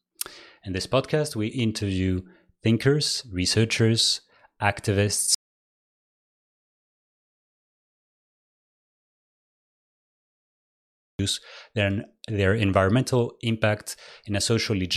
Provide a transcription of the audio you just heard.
In this podcast, we interview thinkers, researchers, activists, reduce their, their environmental impact in a socially